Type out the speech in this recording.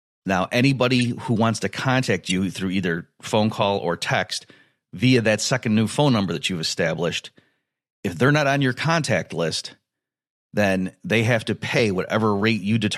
Now, anybody who wants to contact you through either phone call or text via that second new phone number that you've established, if they're not on your contact list, then they have to pay whatever rate you